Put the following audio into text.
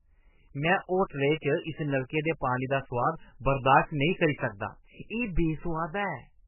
में होटलै च इस नलके दे पानी दा सोआद बर्दाश्त नेईं करी सकदा, एह् बेसोआदा ऐ।